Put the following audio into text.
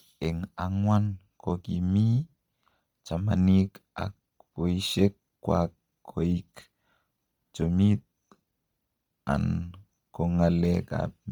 eeng ang'wan kokiimi chamanik ak poishek kwak koik chomit and ko ng'alek ap